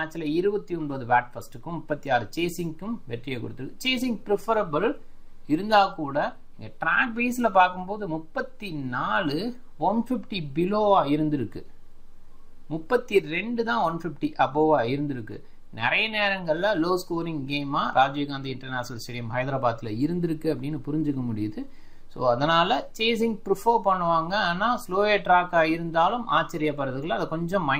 மேட்ச்சில் இருபத்தி ஒன்பது பேட் ஃபஸ்ட்டுக்கும் முப்பத்தி ஆறு சேசிங்க்கும் வெற்றியை கொடுத்துருக்கு சேசிங் ப்ரிஃபரபிள் இருந்தால் கூட இங்கே ட்ராக் பேஸில் பார்க்கும்போது முப்பத்தி நாலு ஒன் ஃபிஃப்டி பிலோவாக இருந்திருக்கு முப்பத்தி ரெண்டு தான் ஒன் ஃபிஃப்டி அபோவாக இருந்திருக்கு நிறைய நேரங்களில் லோ ஸ்கோரிங் கேமாக ராஜீவ்காந்தி இன்டர்நேஷ்னல் ஸ்டேடியம் ஹைதராபாத்தில் இருந்திருக்கு அப்படின்னு புரிஞ்சுக்க முடியுது ஸோ அதனால் சேசிங் ப்ரிஃபர் பண்ணுவாங்க ஆனால் ஸ்லோவே ட்ராக்காக இருந்தாலும் ஆச்சரியப்படுறதுக்குள்ள அதை கொஞ்சம்